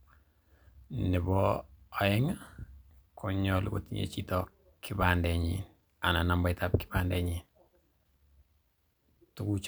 nebo oeng konyolu kotinye chito kipandenyin anan nambait ab kipandenyin, tuguchoton